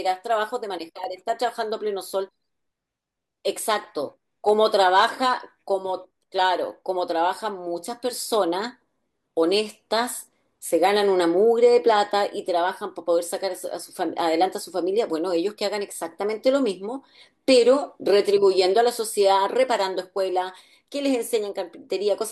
trabajos de manejar, estar trabajando a pleno sol. Exacto, cómo trabaja, como claro, cómo trabajan muchas personas honestas, se ganan una mugre de plata y trabajan para poder sacar a su- a su fam- adelante a su familia. Bueno, ellos que hagan exactamente lo mismo, pero retribuyendo a la sociedad, reparando escuelas, que les enseñen carpintería, cosas